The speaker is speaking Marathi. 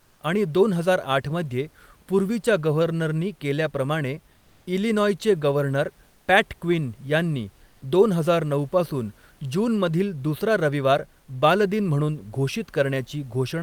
आणि दोन हजार आठ मध्ये पूर्वीच्या गव्हर्नरनी केल्याप्रमाणे, इलिनॉयचे गव्हर्नर पॅट क्विन यांनी दोन हजार नऊ पासून जूनमधील दुसरा रविवार बालदिन म्हणून घोषित करण्याची घोषणा